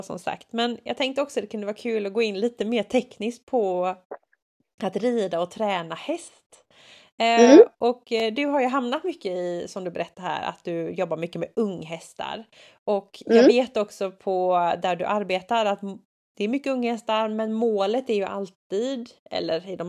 som sagt. Men jag tänkte också att det kunde vara kul att gå in lite mer tekniskt på att rida och träna häst. Eh, mm. Eh, och du har ju hamnat mycket i, som du berättade här, att du jobbar mycket med unghästar. Och jag mm. vet också på där du arbetar att det är mycket unghästar men målet är ju alltid, eller i de